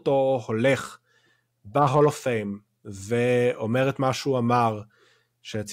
אותו הולך בהול אוף פיים, ואומר את מה שהוא אמר,